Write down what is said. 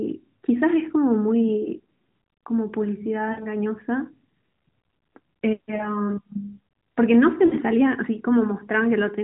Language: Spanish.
quizás es como muy, como publicidad engañosa, eh, um, porque no se me salía así como mostraban que lo